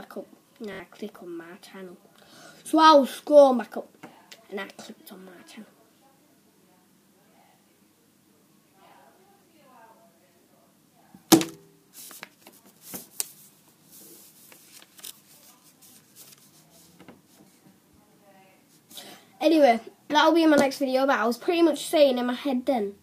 back up and I click on my channel. So I'll scroll back up and I clicked on my channel. Anyway, that'll be in my next video, but I was pretty much saying in my head then,